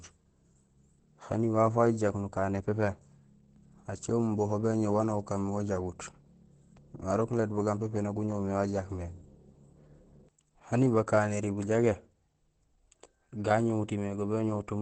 ani waaf wajajak nukané pépé acé umubo ho béñoow waan aw ukaan mé ujagut marok lét bugaan pépé nak gunoow mé wa jakmé hani bakanéri bujagé gañumuti mé go béñoow to